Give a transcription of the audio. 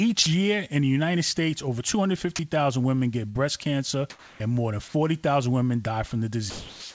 Each year in the United States, over 250,000 women get breast cancer and more than 40,000 women die from the disease.